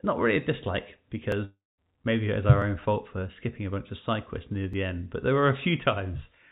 not really a dislike because maybe it is our own fault for skipping a bunch of side quests near the end. But there were a few times